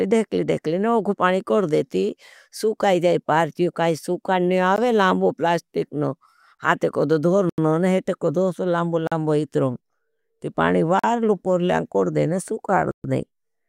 ढेकली ढेकले नू खो पानी कड़ देटी। सूका जाई पारती काई सुका ने लावे नो पैलास्टिक नो हाथे के दो धोरनों नेहे तो दूसरो लंबो लंबो इतड़ो। ती पाड़ी वारले पुड़ कुड़ देने सू करदे